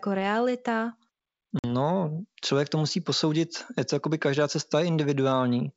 realita? No, člověk to musí posoudit, je to jakoby každá cesta je individuální.